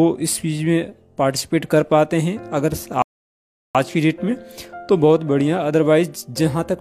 इस चीज़ में पार्टिसिपेट कर पाते हैं अगर आज की डेट में तो बहुत बढ़िया अदरवाइज जहाँ तक